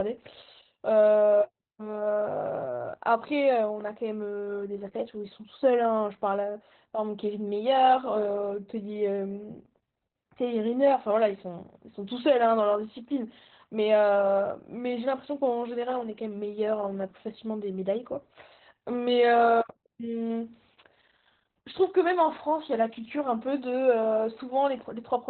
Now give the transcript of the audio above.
Euh, euh, après, euh, on a quand même euh, des athlètes où ils sont tout seuls, hein. Je parle euh, par exemple Kevin Meyer, euh, Teddy, Thierry Riner, enfin voilà, ils sont, ils sont tout seuls hein, dans leur discipline. Mais, euh, mais j'ai l'impression qu'en général, on est quand même meilleur, on a plus facilement des médailles, quoi. Mais euh, hum, je trouve que même en France, il y a la culture un peu de... euh, souvent, les, pro- les trois